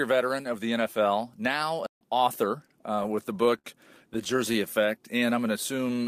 veteran of the NFL, now author uh, with the book The Jersey Effect. And I'm going to assume